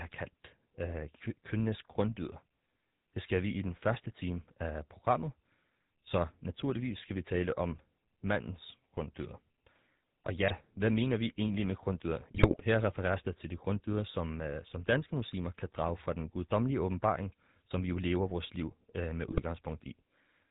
har kaldt øh, kønnes grunddyder. Det skal vi i den første time af programmet, så naturligvis skal vi tale om mandens grunddyder. Og ja, hvad mener vi egentlig med grunddyder? Jo, her refereres der til de grunddyder, som, øh, som danske muslimer kan drage fra den guddommelige åbenbaring, som vi jo lever vores liv øh, med udgangspunkt i.